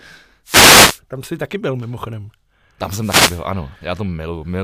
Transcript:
Tam jsi taky byl mimochodem. Tam jsem taky byl, ano. Já to milu, milu.